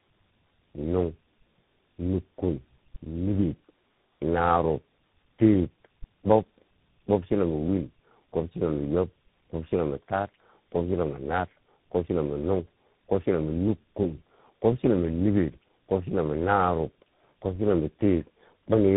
nuung, nukkun, niber, narob, teer, kwob, kwob chilombo win, kwob chilombo yob, kwob chilombo taar, kwob chilombo naar, kwob chilombo nuung, kwob chilombo nukkun, kwob chilombo niber, kwob chilom narob, kwob chilombo teer, kwini